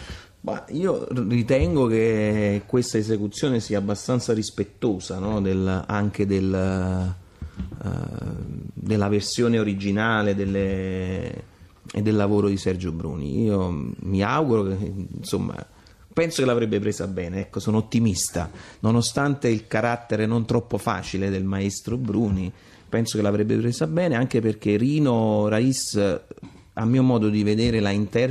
Ma io ritengo che questa esecuzione sia abbastanza rispettosa no? del, anche del, uh, della versione originale delle, e del lavoro di Sergio Bruni. Io mi auguro che, insomma, penso che l'avrebbe presa bene, ecco, sono ottimista, nonostante il carattere non troppo facile del maestro Bruni, penso che l'avrebbe presa bene anche perché Rino Rais a mio modo di vedere, la interpreta